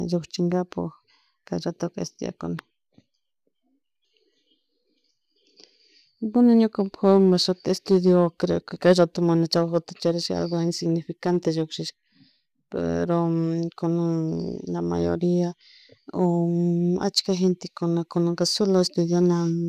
llukshinkapuk cay rato estudiakuni, bueno ñuka puk estudio creo kay rato mana trabajo charish algo insignificante llukshika pero kuna la mayoria humm ashka gentekuna kuna solo estudianan